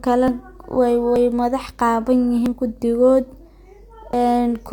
kalena way madax qawan yixin kudigoodh een